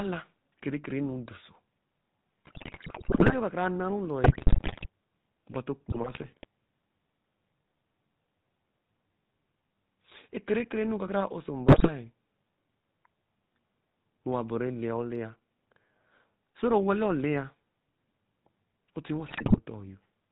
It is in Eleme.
kere kere nu do so, odoyo kakra na ru loo but okpomafe, ekere kere nu ka dare oso mbala yee, wa borun laelaya. Sare owala olaya, otiwo sibi otoyo